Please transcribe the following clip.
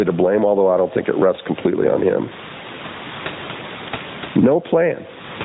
to blame, although I don't think it rests completely on him. No plan.